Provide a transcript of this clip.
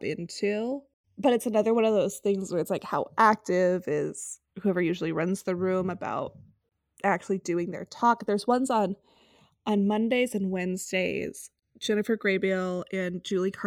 into, but it's another one of those things where it's like how active is whoever usually runs the room about actually doing their talk. There's ones on on Mondays and Wednesdays. Jennifer Graybeal and Julie